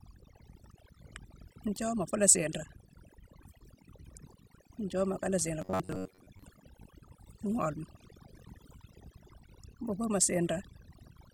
Nthiuuwama funa siiré. Nthiuuwama akala siiré fontu ngolema. Buukeurma siiré,